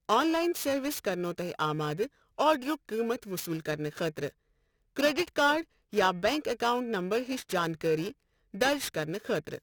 On line service کرنوٚ توٚہہِ آمادٕ آرڈرُک قۭمَت وصول کرنہٕ خٲطرٕ کریڈٹ کاڈ یا بینک اکاؤنٹ نمبر ہِش جانٛکٲری درج کرنہِ خٲطرٕ۔